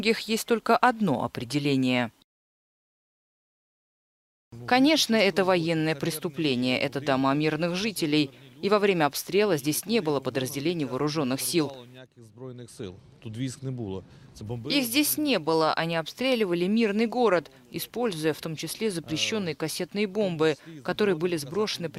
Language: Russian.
многих есть только одно определение. Конечно, это военное преступление, это дома мирных жителей. И во время обстрела здесь не было подразделений вооруженных сил. Их здесь не было. Они обстреливали мирный город, используя в том числе запрещенные кассетные бомбы, которые были сброшены